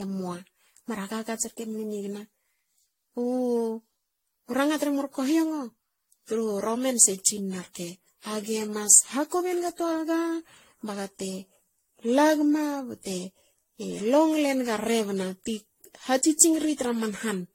Emoa mar hakhakats rke mne nigna. U ranga tre murkohiongo tru romans e tsina na rke,"age mas hakobi enga toa gaga baga te la gma bte longle nga rebna ti hatsitsing ri tra man